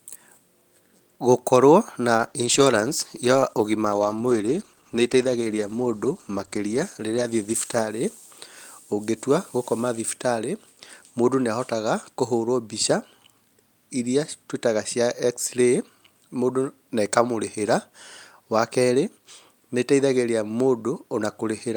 Gũkorwo na insurance ya ũgima wa mwĩrĩ, nĩĩteithagĩrĩria mũndũ makĩria rĩrĩa athiĩ thibitarĩ. Ũngĩtua gũkoma thibitarĩ, mũndũ nĩahotaga kũhũrwo mbica ĩrĩa twĩtaga cia x-ray mũndũ nekamũrĩhĩra. Wakerĩ nĩĩteithagĩrĩria mũndũ ona kũrĩhĩra